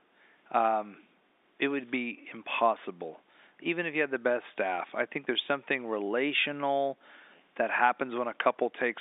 Um, it would be impossible, even if you had the best staff. I think there's something relational that happens when a couple takes